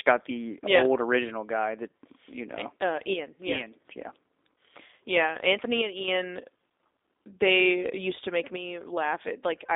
got the yeah. old original guy that you know, uh, Ian. Yeah. Ian, yeah, yeah. Anthony and Ian they used to make me laugh. like I